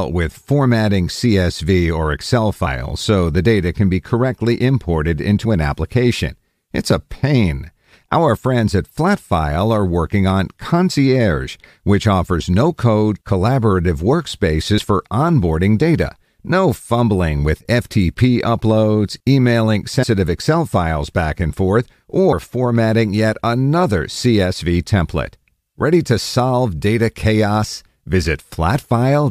with formatting CSV or Excel files so the data can be correctly imported into an application. It's a pain. Our friends at Flatfile are working on Concierge, which offers no code collaborative workspaces for onboarding data. No fumbling with FTP uploads, emailing sensitive Excel files back and forth, or formatting yet another CSV template. Ready to solve data chaos? Visit